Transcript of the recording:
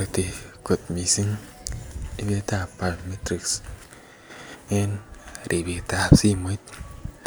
toreti mising ibetab biometrics en ribetab simoit